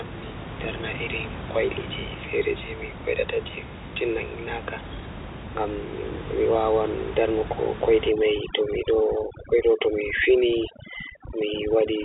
mi darna mi waɗataa jaɓde toɓɓere njiyngirde noone ngal am. Ko ndee, ngal toɓɓere ngal o waawataa waɗi ngam miɗo waɗude fiyaangu ngal